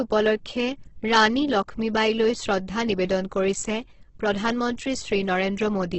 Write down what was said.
উপলক্ষে ৰাণী লক্ষ্মীবাঈলৈ শ্ৰদ্ধা নিবেদন কৰিছে প্ৰধানমন্ত্ৰী শ্ৰী নৰেন্দ্ৰ